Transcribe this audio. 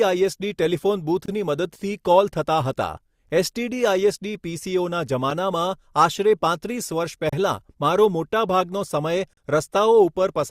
ISD telephone બુથની મદદથી call થતા હતા ઍસટીડી આઇઍસડી પીસીઓના જમાનામાં આશરે પાંત્રીસ વર્ષ પહેલાં મારો મોટાભાગનો સમય રસ્તાઓ ઉપર